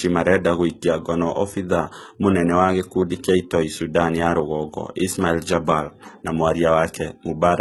marenda gũikia ngono obithaa mũnene wa gĩkundi kĩa itoi Sudan ya Rũgongo Ismail Jabal na mwaria wake Mubarak